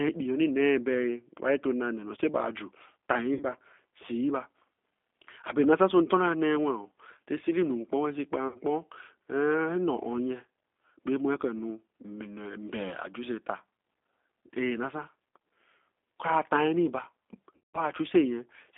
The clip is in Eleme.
ekpii naabae. Abere nasan nton ra nee wen oo ra see nkpon see kpan nkpon.